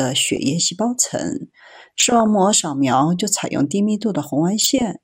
的血液细胞层。视网膜扫描就采用低密度的红外线